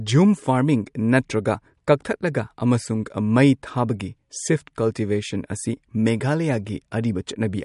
ꯓꯨꯝ farming, ꯅꯠꯇ꯭ꯔꯒ ꯀꯛꯊꯠꯂꯒ ꯑꯃꯁꯨꯡ ꯃꯩꯊꯥꯕꯒꯤ ꯁꯤꯐꯠ ꯀꯜꯇꯤꯚꯦꯁꯟ ꯑꯁꯤ ꯃꯦꯘꯥꯂꯌꯥꯒꯤ ꯑꯔꯤꯕ ꯆꯠꯅꯕꯤ